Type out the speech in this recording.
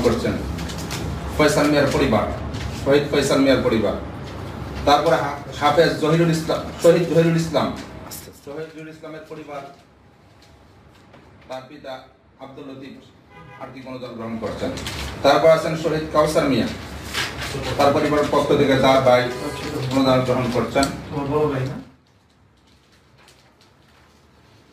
করছেন ফয়সাল মিয়ার পরিবার শহীদ ফয়সাল মিয়ার পরিবার তারপর হাফেজ জহিরুল ইসলাম শহীদ জহিরুল ইসলাম শহীদ জহিরুল ইসলামের পরিবার তার পিতা আব্দুল লতিফ আর্থিক অনুদান গ্রহণ করছেন তারপর আছেন শহীদ কাউসার মিয়া তার পরিবার পক্ষ থেকে তার ভাই অনুদান গ্রহণ করছেন